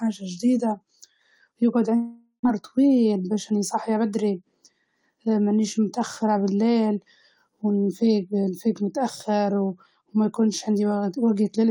مزاجي يكون